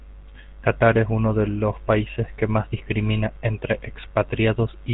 Catar es uno de los países que más discrimina entre expatriados y